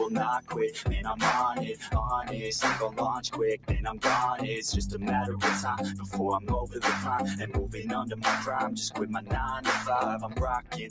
will not quit, man I'm on it Honest, I'm gonna launch quick Then I'm gone, it's just a matter of time Before I'm over the prime And moving under my prime Just quit my 9 to 5 I'm rocking,